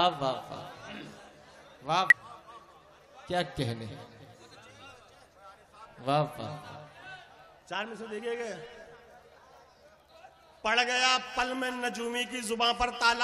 واہ واہ واہ واہ کیا کہنے واہ واہ چار میں سے دیکھئے گئے پڑ گیا پل میں نجومی کی زبان پر تالا